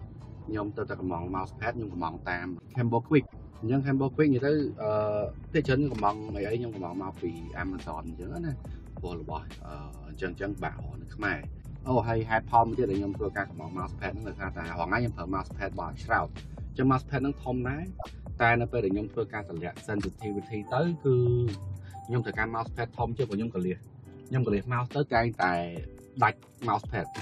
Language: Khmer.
ខ្ញុំទៅតែកំង mouse pad ខ្ញុំកំងតាម Cambo Quick អញ្ចឹង Cambo Quick និយាយទៅអឺភាគច្រើនខ្ញុំកំងអីអីខ្ញុំកំងមកពី Amazon អញ្ចឹងណាព្រោះរបស់អញ្ចឹងអញ្ចឹងបាក់នៅខ្មែរអូហើយ head palm ទៀតដែលខ្ញុំធ្វើការកំង mouse pad ហ្នឹងគឺថាតែរងថ្ងៃខ្ញុំប្រើ mouse pad របស់ Shroud អញ្ចឹង mouse pad ហ្នឹងធំណាស់តែនៅពេលដែលខ្ញុំធ្វើការតម្លាក់ sensitivity ទៅគឺខ្ញុំត្រូវការ mouse pad ធំជាងខ្ញុំកលៀសខ្ញុំក៏លេស mouse ទៅតែងតែដាច់ mouse pad